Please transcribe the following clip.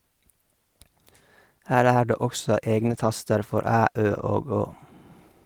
Her er det også egne taster for æ, ø og å.